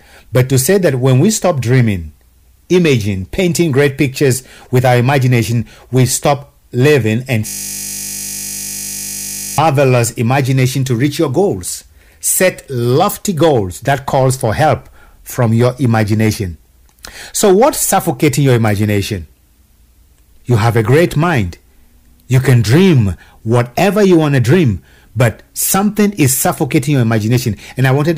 but to say that when we stop dreaming, imaging, painting great pictures with our imagination, we stop living and marvelous imagination to reach your goals. Set lofty goals that calls for help from your imagination. So what's suffocating your imagination? You have a great mind. You can dream whatever you want to dream, but something is suffocating your imagination. And I wanted